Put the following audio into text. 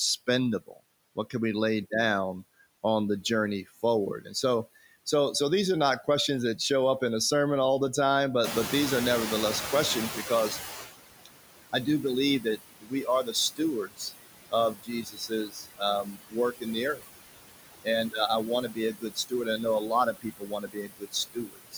expendable? What can we lay down on the journey forward? And so, so, so these are not questions that show up in a sermon all the time, but but these are nevertheless questions because I do believe that we are the stewards of Jesus's um, work in the earth, and uh, I want to be a good steward. I know a lot of people want to be good stewards,